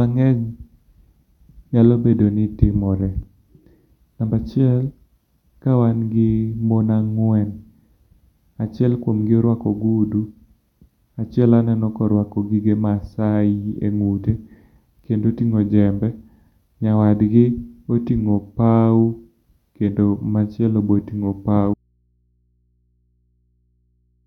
mangeny nyalo bedo ni timore, namba achiel kawan gi mon ang'wen, achiel kuomgi orwako ogudu, achiel aneno ka orwako gige Maasai e ng'ute kendo otingo jambe, nyawadgi otingo opau, kendo machielo be otingo opau.